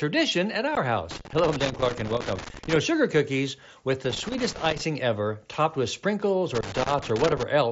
tradition at our house. Hello, I'm Dan Clark and welcome. You know, sugar cookies with the sweetest icing ever, topped with sprinkles or dots or whatever else